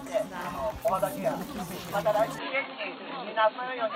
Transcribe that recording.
であのおたせア、また来週元気にみんな集めるよう